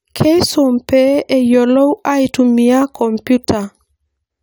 Keisum pee eyiolou aitumia computer.